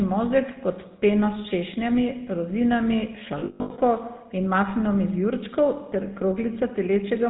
mozeg kot pena s češnjami, rozinami, šalotko in mafinom iz jurčkov ter kroglica telečjega